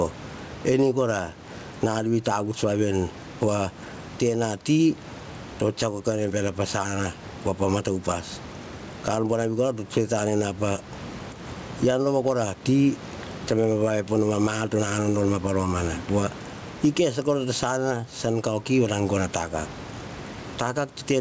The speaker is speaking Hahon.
eni kora, na ar tavuts voa veni, pova tena ti, to tsiako kaene peara pa sanama voa pa mata upas. Ka ar buanavi kora to tsoe ta nena pa, ean rova kora ati, tsa baim a vava epo, a ma ar to nanao nor ma pa romana. Pova, ikai sasa kora ta sasana tsan kau ki ka gono a takak. Takak to tena